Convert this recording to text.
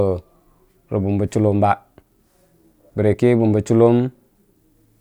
bum bə chulum ba, bərəkə bum aulum